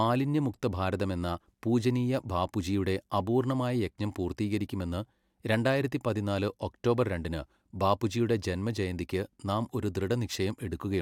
മാലിന്യമുക്തഭാരതമെന്ന പൂജനീയ ബാപ്പുജിയുടെ അപൂർണ്ണമായ യജ്ഞം പൂർത്തീകരിക്കുമെന്ന് രണ്ടായിരത്തി പതിനാല് ഒക്ടോബർ രണ്ടിന് ബാപ്പുജിയുടെ ജന്മജയന്തിക്ക് നാം ഒരു ദൃഢനിശ്ചയം എടുക്കുകയുണ്ടായി.